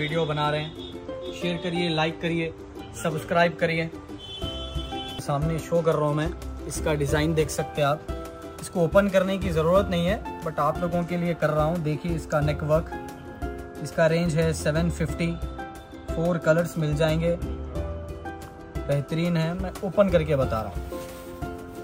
video बना रहे हैं शेयर करिए लाइक करिए सब्सक्राइब करिए सामने शो कर रहा हूँ मैं इसका डिज़ाइन देख सकते हैं आप इसको ओपन करने की ज़रूरत नहीं है बट आप लोगों के लिए कर रहा हूँ देखिए इसका नेक वर्क इसका रेंज है 750 फोर कलर्स मिल जाएंगे बेहतरीन है मैं ओपन करके बता रहा हूँ